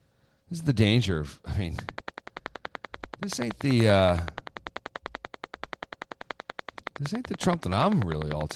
This is the danger of, I mean, this ain't the uh, this ain't the Trump that I'm really